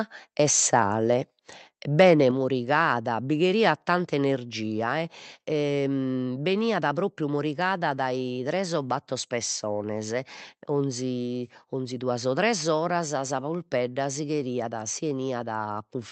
e sale, bene morigada, bi cheriat tanta energia e e beniat propriu morigada dai tres o battor pessones 'onzi 'onzi duas o tres oras sa pulpedda si cheriat si 'eniat